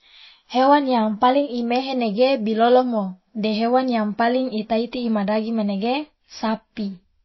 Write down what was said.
hewan yang paling imehe nege bilolongo de hewan yang paling itaiti imadagi nege sapi.